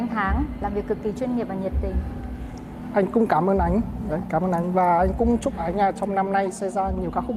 Thắng làm việc cực kỳ chuyên nghiệp và nhiệt tình anh cũng cảm ơn anh đấy, cảm ơn anh và anh cũng chúc anh trong năm nay sẽ ra nhiều ca khúc